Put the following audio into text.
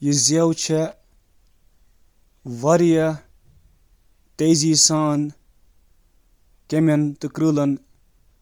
تیز لانچ، چپکنہٕ وول تھوک، نرم تہٕ نم تہٕ